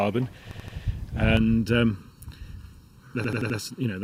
carbon, and um, that's you know that's beneficial for